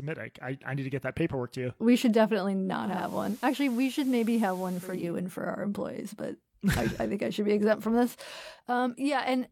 anti-Semitic. I, I need to get that paperwork to you. We should definitely not have one. Actually, we should maybe have one for you and for our employees, but I, I, think I should be exempt from this. Um, yeah, and